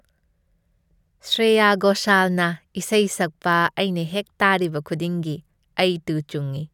ꯁ꯭ꯔꯦꯌꯥ ꯘꯣꯁꯥꯜꯅ ꯏꯁꯩ ꯁꯛꯄ ꯑꯩꯅ ꯍꯦꯛ ꯇꯥꯔꯤꯕ ꯈꯨꯗꯤꯡꯒꯤ, ꯑꯩ ꯇꯨ ꯆꯨꯡꯏ꯫